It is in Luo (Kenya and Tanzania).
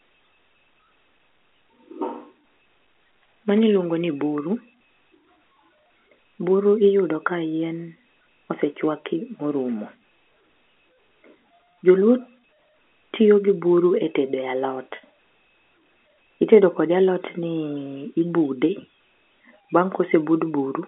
Mani iluongo ni buru. Buru iyudo ka yien osechuaki orumo. Joluo tiyo gi buru etede alot. Itedo kode alotni ibude, bang kosebud buru,